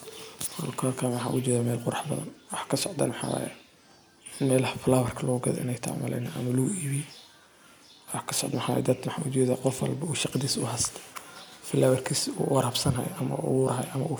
Dulkan waxaa ujedha meel qurax badan waxaa kasocdana waxaa waye melaha flower ka lagu gadho waye umaleyni ama lagu ibiyo waxan ujedha qof walbawo in u shaqadhis hasto flower kisa u warabsanayo ama u aburayo ama u